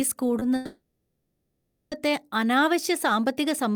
കൂടുന്നത് കുടുംബത്തെ അനാവശ്യ സാമ്പത്തിക